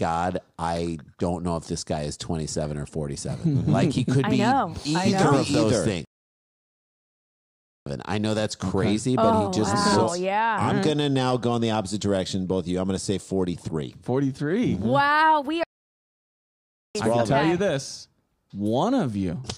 God, I don't know if this guy is 27 or 47. like he could be either of those either. things. I know that's crazy, okay. but oh, he just. Wow. So yeah. I'm gonna now go in the opposite direction. Both of you. I'm gonna say 43. 43. Mm-hmm. Wow, we place. I can tell you this: one of you